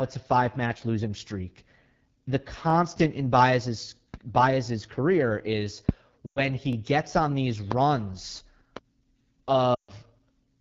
it's a five match losing streak. The constant in Baez's, Baez's career is when he gets on these runs of